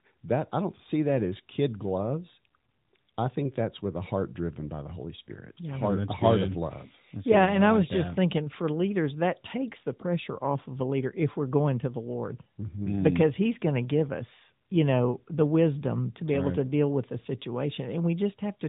that I don't see that as kid gloves. I think that's with a heart driven by the Holy Spirit, yeah. heart, oh, heart of love. That's yeah, and I, I was like just that. thinking for leaders, that takes the pressure off of a leader if we're going to the Lord, mm-hmm. Mm. because He's going to give us you know, the wisdom to be able to deal with the situation. And we just have to